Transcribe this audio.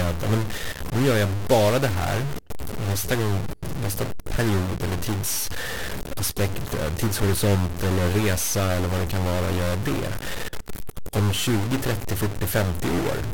att amen, nu gör jag bara det här nästa gång, nästa period eller tidsaspekt, eh, tidshorisont eller resa eller vad det kan vara gör jag det om 20, 30, 40, 50 år,